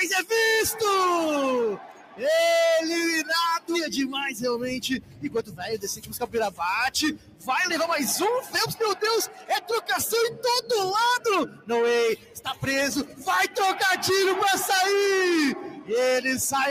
é visto! Eliminado! É demais, realmente. Enquanto o velho decente busca o piravate, vai levar mais um. Phelps, meu Deus, é trocação em todo lado! No way, está preso, vai trocar tiro para sair! Ele sai